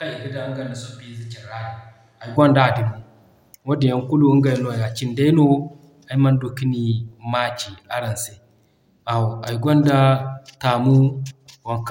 kaŋ i ga dan nga nda soppu ize care ra din. Ay gonda a dumo. Wadin yaŋ kulu ngey nooya. Cindey mo ay mana du kani ma ci araŋ se aho. Ay gonda Taamu waŋ